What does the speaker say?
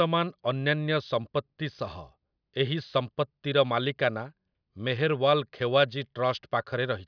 ବର୍ତ୍ତମାନ ଅନ୍ୟାନ୍ୟ ସମ୍ପତ୍ତି ସହ ଏହି ସମ୍ପତ୍ତିର ମାଲିକାନା ମେହେରୱାଲ୍ ଖେୱାଜୀ ଟ୍ରଷ୍ଟ ପାଖରେ